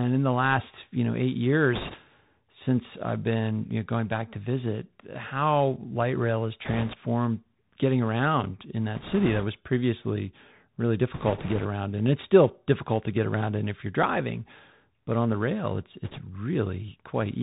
in the last, you know, eight years since I've been you know, going back to visit, how light rail has transformed getting around in that city that was previously really difficult to get around, and it's still difficult to get around. And if you're driving, but on the rail, it's it's really quite